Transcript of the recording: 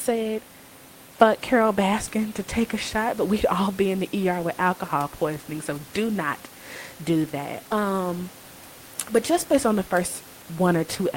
said, fuck Carol Baskin to take a shot, but we'd all be in the ER with alcohol poisoning. So do not do that. Um, but just based on the first one or two